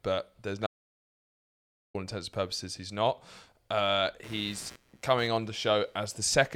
but there's nothing all intents and purposes, he's not. Uh, he's coming on the show as the second